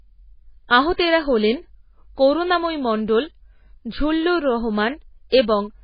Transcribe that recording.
আহতেরা হলেন করুণাময়ী মণ্ডল, ঝূল্লুর রহমান, এবং